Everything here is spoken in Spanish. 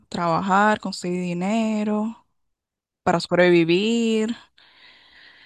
trabajar, conseguir dinero, para sobrevivir.